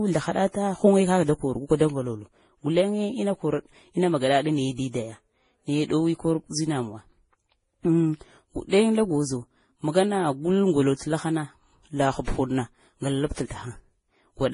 zalahada ta hunga kak-da koro guka da ngalolo guleŋ ina korɗ ina magadaɗe nayə daidaya naye ɗowe kor uzinamuwa amŋ, gulen gwozo magana gul angalolol lahana la hab la kuɗna angahalab ta tahan gwaɗa